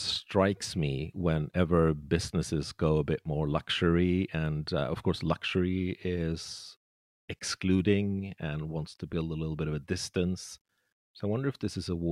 strikes me whenever businesses go a bit more luxury, and uh, of course, luxury is excluding and wants to build a little bit of a distance. So I wonder if this is a